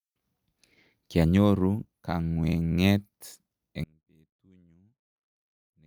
kianyoru kang'weng'et eng'